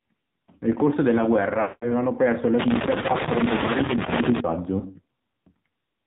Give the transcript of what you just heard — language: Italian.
Nel corso della guerra avevano perso la vita quattro membri del suo equipaggio.